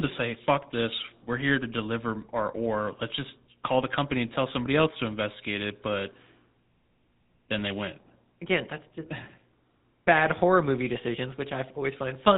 to say, "Fuck this, we're here to deliver our ore. Let's just call the company and tell somebody else to investigate it." But then they went. Again, that's just bad horror movie decisions, which I've always find funny.